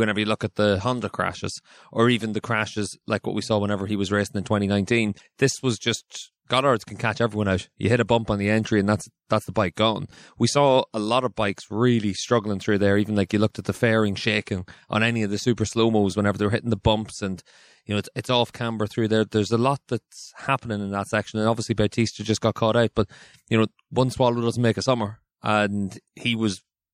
whenever you look at the Honda crashes or even the crashes like what we saw whenever he was racing in 2019, this was just Goddard can catch everyone out. You hit a bump on the entry and that's that's the bike gone. We saw a lot of bikes really struggling through there. Even like you looked at the fairing shaking on any of the super slow mos whenever they were hitting the bumps and you know it's, it's off camber through there. There's a lot that's happening in that section and obviously Bautista just got caught out. But you know one swallow doesn't make a summer and he was